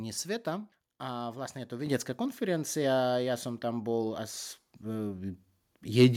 sveta. A vlastne je to vedecká konferencia, ja som tam bol as, e, jediný